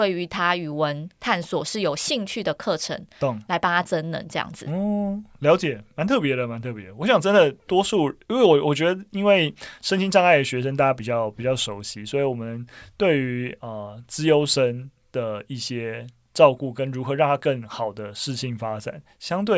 于他语文探索是有兴趣的课程，来帮他增能这样子。嗯，了解，蛮特别的，蛮特别。我想真的多数，因为我我觉得，因为身心障碍的学生大家比较比较熟悉，所以我们对于呃资优生的一些。照顾跟如何让他更好的事情发展，相